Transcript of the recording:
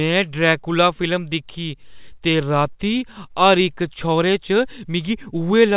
में Dracula film दिक्खी ते राती हर इक छौरे च मिगी उ'ऐ